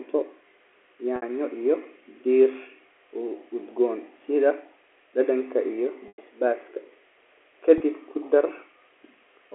ton kadiib kudar